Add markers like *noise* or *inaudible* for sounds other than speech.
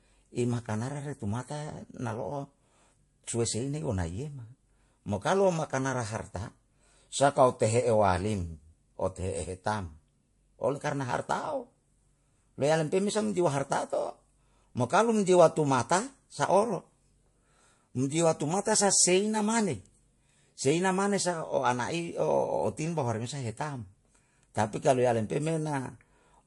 I makanara re tu mata na lo'o sue seine yona yei mai, mo kalu makanara harta soaka otehe'e wa lin o tehe'e he tam. ole karna harta *unintelligible* lowa nein pemle sam jual harta ko. Mo kalu menjual keu mata, sa'o. um jiwa tu mata sa seina mane, seina mane sa o ana'i *unintelligible* timba babaru nusa he ye tam. tapi kalu yalem pe me na